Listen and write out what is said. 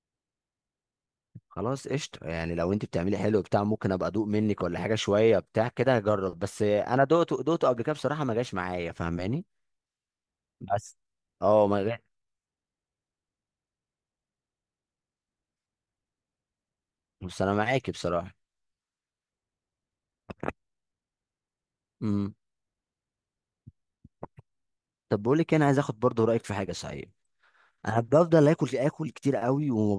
خلاص قشطه يعني لو انت بتعملي حلو بتاع ممكن ابقى ادوق منك ولا حاجه شويه بتاع كده هجرب بس انا دوقته دوقته قبل كده بصراحه ما جاش معايا فاهماني بس اه ما بس انا معاكي بصراحه امم طب بقول لك إيه، انا عايز اخد برضه رايك في حاجه صحيح انا بفضل اكل اكل كتير قوي وما